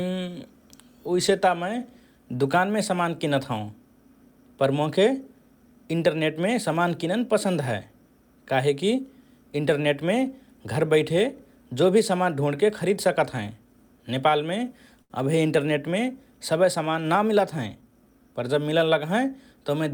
उम्म् उइसे त मए दुकानमे समान किनत हओं । पर मोके इन्टरनेमे समान किनन पसन्द हए । काहेकि इन्टरनेटमे घर बैठे जो भि समान ढुँडके खरिद सकत हएँ । नेपालमे अभे इन्टरनेटमे सबए समान ना मिलत हएँ । पर जब मिलन लगहएँ तओ मए